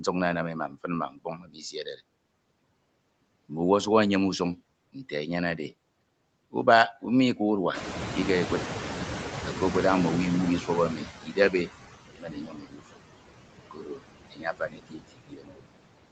nsuk ananam e ma mfin ma mkpọñ enu isierede mme owie esuk eyem usuñ nte enyenede e. Ubak mmo ika urua ikekud, oto ekud daña mme owu inwumi suọp enh idep e imen nnyin idi ufọk kono enye afan eti eti ke idem owu.